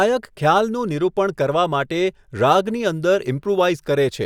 ગાયક ખ્યાલનું નિરૂપણ કરવા માટે રાગની અંદર ઇમ્પ્રૂવાઇઝ કરે છે